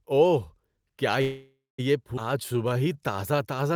اوہ! کیا یہ پھول آج صبح ہی تازہ تازہ